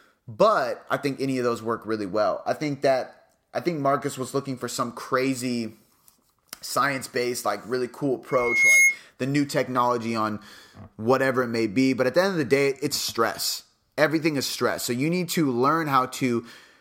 But I think any of those work really well. I think that I think Marcus was looking for some crazy science based, like really cool approach, like the new technology on whatever it may be. But at the end of the day, it's stress. Everything is stress. So you need to learn how to